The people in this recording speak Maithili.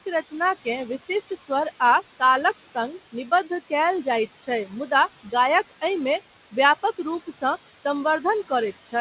रचनाकेँ विशिष्ट स्वर आ तालक सङ्ग निबद्ध कयल जाइत छै मुदा गायक एहिमे व्यापक रूपसँ संवर्द्धन करैत